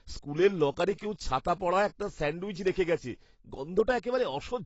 স্কুলের লকারে কেউ ছাতা পড়া একটা স্যান্ডউইচ রেখে গেছে। গন্ধটা একেবারে অসহ্য।